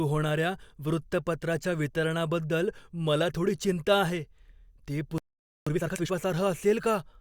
होणाऱ्या वृत्तपत्राच्या वितरणाबद्दल मला थोडी चिंता आहे. ते पूर्वीसारखंच विश्वासार्ह असेल का?